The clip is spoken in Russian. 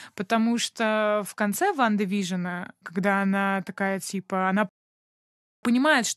Потому что в конце Ванда Вижена, когда она такая, типа, она понимает,